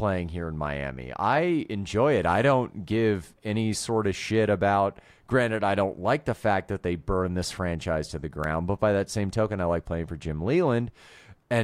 playing here in Miami. I enjoy it. I don't give any sort of shit about. Granted, I don't like the fact that they burn this franchise to the ground, but by that same token, I like playing for Jim Leyland.